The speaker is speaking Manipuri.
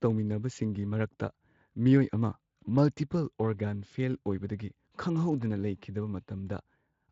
ꯇꯧꯃꯤꯟꯅꯕꯁꯤꯡꯒꯤ ꯃꯔꯛꯇ ꯃꯤꯑꯣꯏ ꯑꯃ ꯃꯜꯇꯤꯄꯜ-ꯑꯣꯔꯒꯥꯟ ꯐꯦꯜ ꯑꯣꯏꯕꯗꯒꯤ ꯈꯪꯍꯧꯗꯅ ꯂꯩꯈꯤꯗꯕ ꯃꯇꯝꯗ